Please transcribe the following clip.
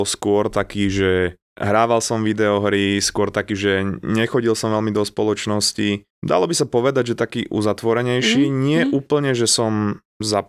skôr taký, že hrával som videohry, skôr taký, že nechodil som veľmi do spoločnosti. Dalo by sa povedať, že taký uzatvorenejší, mm-hmm. nie mhm. úplne, že som zapadol